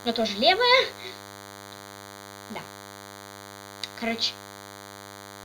но тоже левая. Да. Короче.